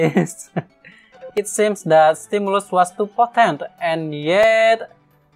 It seems that stimulus was too potent, and yet